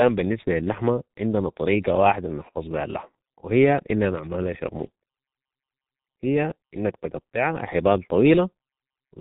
بالنسبه اللحمه عندنا طريقه واحده بنحفظ بيها اللحمه و هى اننا نعملها شرموط ،هى انك تقطعا حبال طويله